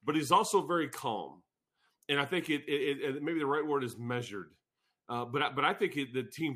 but he's also very calm. And I think it, it, it maybe the right word is measured. Uh, but I, but I think it, the team